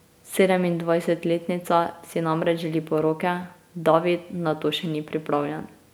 Sedemindvajsetletnica si namreč želi poroke, David na to še ni pripravljen.